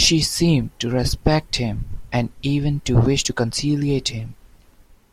She seemed to respect him and even to wish to conciliate him.